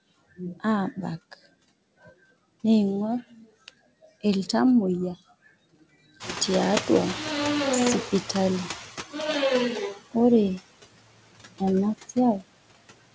abak ning'or ilntamuoyia tiatua sipitali ore ena siai